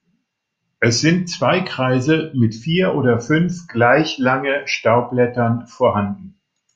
Es sind zwei Kreise mit vier oder fünf gleich lange Staubblättern vorhanden.